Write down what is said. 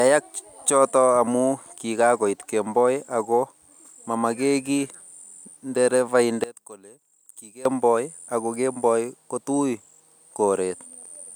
kiyayak choto amu kigagoit kemboi ago mamegeeygiy nderefaindet kole ki kemboi ago kemboi kotuui koret